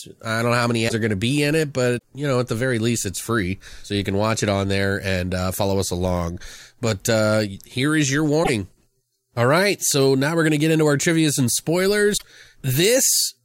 I don't know how many are going to be in it, but you know, at the very least, it's free, so you can watch it on there and uh, follow us along. But uh, here is your warning. All right, so now we're going to get into our trivia's and spoilers. This